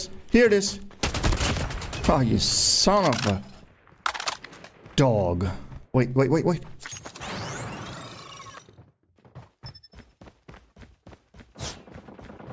Here it is. Oh, you son of a dog. Wait, wait, wait, wait.